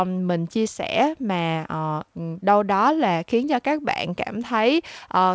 um, mình chia sẻ mà uh, đâu đó là khiến cho các bạn cảm thấy